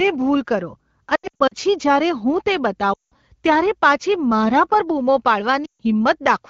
ભૂલ કરો અને પછી જ્યારે હું તે બતાવું ત્યારે પાછી મારા પર બૂમો પાડવાની હિંમત દાખવો